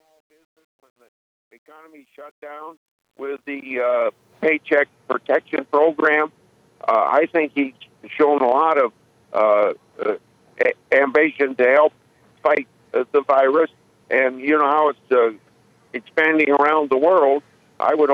small business when the economy shut down with the uh, Paycheck Protection Program. Uh, I think he's shown a lot of uh, uh, ambition to help fight uh, the virus. And you know how it's uh, expanding around the world. I would